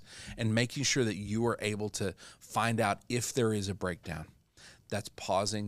and making sure that you are able to find out if there is a breakdown. That's pausing,